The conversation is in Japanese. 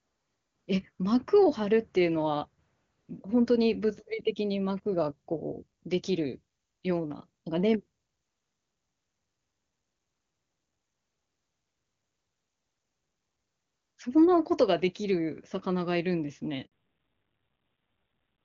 え、膜を張るっていうのは、本当に物理的に膜がこう、できるような、なんかね、そんなことができる魚がいるんですね。